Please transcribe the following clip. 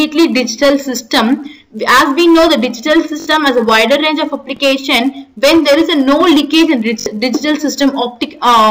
digital system. As we know, the digital system has a wider range of application. When there is a no leakage in digital system, optic, uh,